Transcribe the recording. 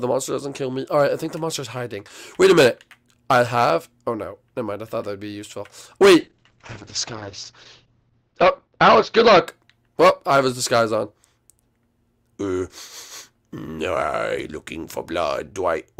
monster doesn't kill me. Alright, I think the monster's hiding. Wait a minute. I have... Oh, no. Never mind. I thought that would be useful. Wait. I have a disguise. Oh, Alex, good luck. Well, I have his disguise on. Uh, mm, I looking for blood. Do I?